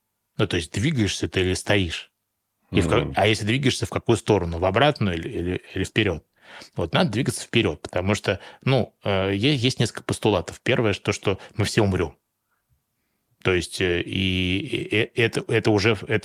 Ну, то есть двигаешься ты или стоишь. И mm-hmm. в, а если двигаешься в какую сторону? В обратную или, или, или вперед? Вот надо двигаться вперед, потому что, ну, э, есть несколько постулатов. Первое, то, что мы все умрем. То есть э, и э, это, это, уже, это,